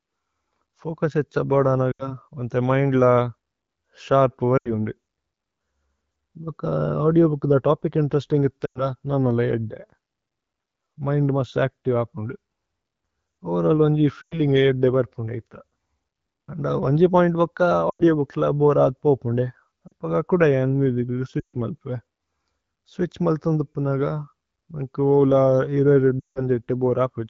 Focus ഏഛ ബോദ നഗ, വന്തേ മിന്ദ് ല ശര്പ് വരി ഉന്ദു। ഭക ഔദിഓബൂക്ദ തോപിച് ഇന്തേരേസ്തിന്ഗ് ഇത്ത ന നല ഏദ്ദേ। മിന്ദ് മുസ്ത് അച്തിവേ ഹപുന്ദു। ഓവേരല്ല് വന്ജി ഫീലിന്ഗേ ഏദ്ദേ വര്പുന്ദേ ഇഥ। ഓന്ദ വന്ജി പോഇന്ത് ബക്ക ഔദിഓബൂക്ല ബോരേ ഹപുപുന്ദേ। അപക കുദ ഏന് മുജിക് സ്വിത്ഛ് മല്പേനേഗ। സ്വിത്ഛ് മല്ത ഉന്ദുപേ നഗ, വന്കു ഓല ഇരുപത് രണ്ട്-ഇരുപത് എട്ട് ബോരേ ഹപജ്।